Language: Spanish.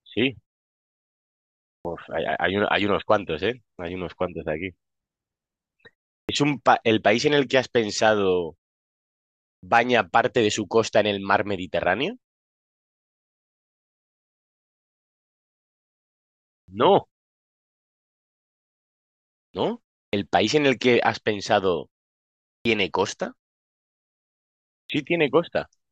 Sí. Uf, hay, hay- hay un- hay unos cuantos, ¿eh? Hay unos cuantos aquí. ¿Es un pa- el país en el que has pensado? baña parte de su costa en el mar Mediterráneo? No, no. ¿El país en el que has pensado tiene costa? Sí, tiene costa.